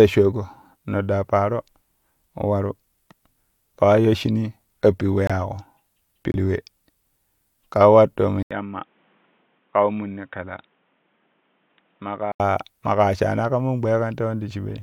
shogo noɗɗaa paaro ma waru maa ye shinii appi weyaƙo pil we ka we war toomno yamma ka we minnu kelaa maƙa maƙa shaana kɛ mun gbei kɛn tewon ti shiɓoi.